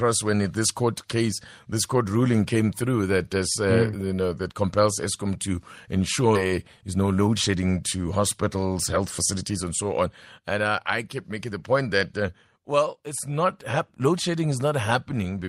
across when it, this court case, this court ruling came through that uh, mm. you know that compels Eskom to ensure there is no load shedding to hospitals, health facilities, and so on. And I kept making the point that uh, well, it's not hap- load shedding is not happening